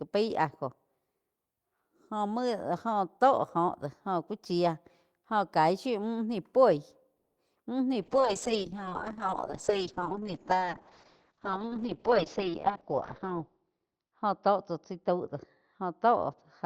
ka pái ajo. Jo gi jo tó óh de oh ku chía joh kaig shiu múh úh ni poi, múh uh ni poi zaí jó áh joh do saí jóh úh ni táh óh múh uh ni poi zaí áh kúo áh joh jo tó cha chai tau doh joh tó já